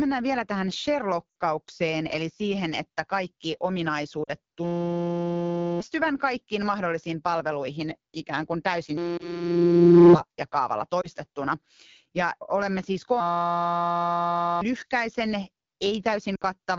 mennään vielä tähän Sherlockkaukseen, eli siihen, että kaikki ominaisuudet ilmestyvän kaikkiin mahdollisiin palveluihin ikään kuin täysin ja kaavalla toistettuna. Ja olemme siis koonneet lyhkäisen, ei täysin kattavan